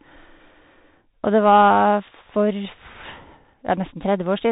Og det var for f ja, nesten tredve år